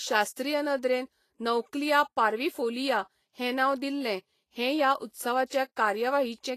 शास्त्रीय नदरेन नौक्लीया पार्विफोलिया हें नांव दिल्लें हें ह्या उत्सवाचे कार्यवाहीचें